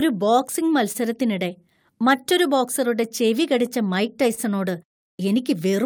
ഒരു ബോക്സിംഗ് മത്സരത്തിനിടെ മറ്റൊരു ബോക്സറുടെ ചെവി കടിച്ച മൈക്ക് ടൈസണോട് എനിക്ക് വെറുപ്പ്